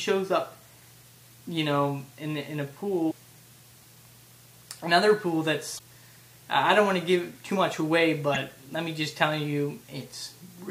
shows up, you know, in, in a pool. Another pool that's... I don't want to give too much away, but let me just tell you, it's